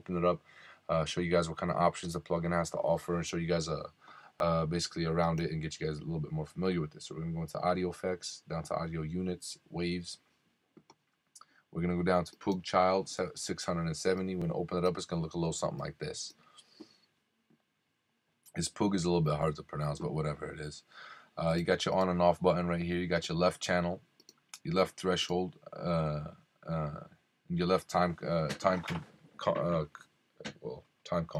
open it up, uh, show you guys what kind of options the plugin has to offer, and show you guys a, uh, uh, basically around it and get you guys a little bit more familiar with this. So we're going to go into audio effects, down to audio units, waves. We're going to go down to PuigChild 670. When I open it up, it's going to look a little something like this. His Puig is a little bit hard to pronounce, but whatever it is. Uh, you got your on and off button right here. You got your left channel, your left threshold, uh, uh, your left time uh, time uh, well time